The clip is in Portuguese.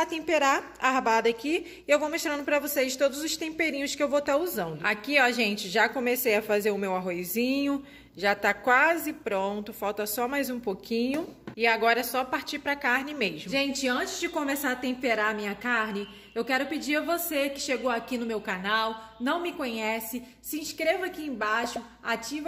a temperar a rabada aqui e eu vou mostrando para vocês todos os temperinhos que eu vou estar tá usando. Aqui, ó, gente, já comecei a fazer o meu arrozinho, já tá quase pronto, falta só mais um pouquinho. E agora é só partir para carne mesmo. Gente, antes de começar a temperar a minha carne, eu quero pedir a você que chegou aqui no meu canal, não me conhece, se inscreva aqui embaixo, ativa